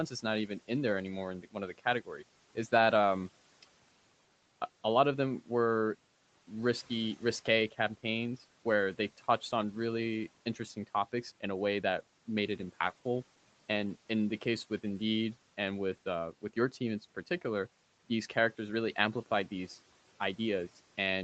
is not even in there anymore in the, one of the categories. Is that um, a lot of them were risky risque campaigns where they touched on really interesting topics in a way that made it impactful and in the case with indeed and with uh, with your team in particular these characters really amplified these ideas and